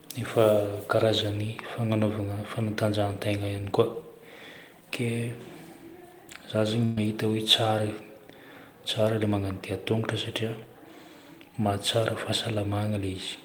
efa karazagny fagnanovana fanatanjahan-tegna ihany koa. Ke za zagny mahita hoe tsara e, tsara ilay magnano dia an-tongotra satria mahatsara fahasalamagna ilay izy.